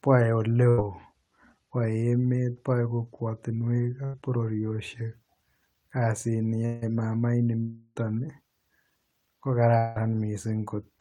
yae ole wooh en emet boe kokwatiinweek ak bororiosheek kassit ni mama ini yutoon Yuu ko kararan missing koot